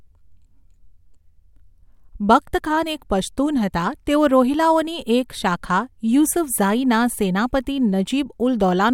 બખ્તખાન એક પશ્તુન હતા તેઓ રોહિલાઓની એક શાખા યુસફઝાઈના સેનાપતિ નજીબ ઉલ